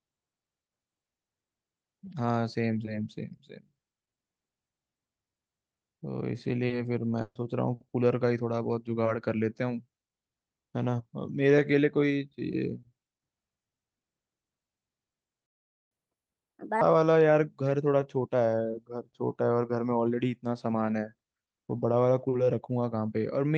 हाँ same same same same तो इसीलिए फिर मैं सोच रहा हूँ कूलर का ही थोड़ा बहुत जुगाड़ कर लेते हूँ है ना अब मेरे अकेले कोई चाहिए बड़ा वाला यार घर थोड़ा छोटा है घर छोटा है और घर में ऑलरेडी इतना सामान है वो बड़ा वाला कूलर रखूंगा कहाँ पे और